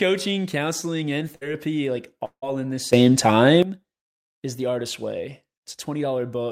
coaching, counseling, and therapy like all in the same time is the Artist Way. It's a twenty dollar book.